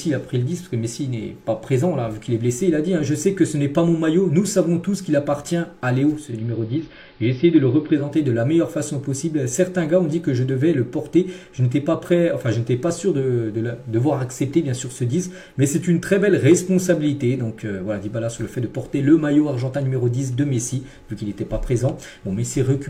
a pris le 10, parce que Messi n'est pas présent là, vu qu'il est blessé, il a dit hein, Je sais que ce n'est pas mon maillot, nous savons tous qu'il appartient à Léo, ce numéro 10. J'ai essayé de le représenter de la meilleure façon possible. Certains gars ont dit que je devais le porter, je n'étais pas prêt, enfin, je n'étais pas sûr de, de devoir accepter bien sûr ce 10, mais c'est une très belle responsabilité. Donc, euh, euh, voilà, Dybala sur le fait de porter le maillot argentin numéro 10 de Messi, vu qu'il n'était pas présent. Bon, Messi récupérera